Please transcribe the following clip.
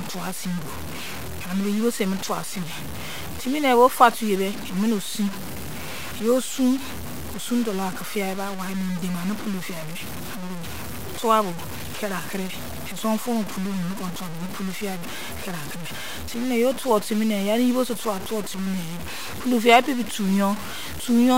tuwasinbo anebo yeibosei emu fuwaseindei. Timine bo̱ fatuyenie, emine osun, osun dolon kon akin fiyai mai iyai edemune, ane pulu fiyai mei. Etuwabo keriakidei, izon-fun mu pulu mo emu tuwabo pulu fiyai bo̱ keriakidei. Ye otuwo timine, pulu fiyai buwomu tou yon. Tou yon